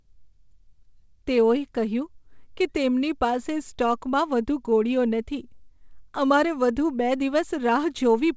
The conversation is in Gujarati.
તેઓએ કહ્યું કે તેમની પાસે સ્ટોકમાં વધુ ગોળીઓ નથી. અમારે વધુ બે દિવસ રાહ જોવી